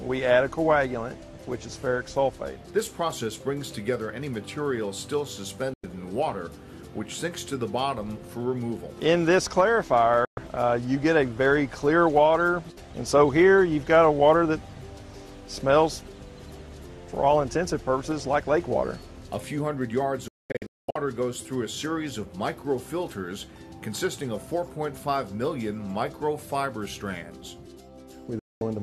we add a coagulant, which is ferric sulfate. This process brings together any material still suspended in water which sinks to the bottom for removal. In this clarifier, uh, you get a very clear water. And so here you've got a water that smells, for all intensive purposes, like lake water. A few hundred yards away, the water goes through a series of microfilters consisting of 4.5 million microfiber strands. We go into